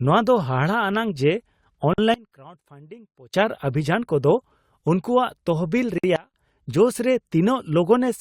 ᱱᱚᱶᱟ ᱫᱚ ᱦᱟᱦᱟᱲᱟᱜᱼᱟᱱᱟᱜ ᱡᱮ ᱚᱱᱞᱟᱭᱤᱱ ᱠᱨᱟᱣᱩᱰ ᱯᱷᱟᱱᱰᱤᱝ ᱯᱚᱪᱟᱨ ᱚᱵᱷᱤᱡᱟᱱ ᱠᱚᱫᱚ ᱩᱱᱠᱚᱣᱟᱜ ᱛᱚᱦᱚᱵᱤᱞ ᱨᱮᱭᱟᱜ ᱡᱚᱥ ᱨᱮ ᱛᱤᱱᱟᱹᱜ ᱞᱚᱜᱚᱱᱮ